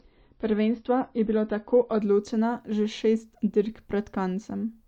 Prvenstvo je bilo tako odločeno že šest dirk pred koncem.